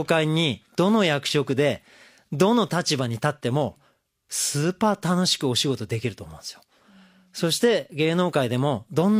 界にどの役職でどの立場に立ってもスーパー楽しくお仕事できると思うんですよ。そして芸能界でもどん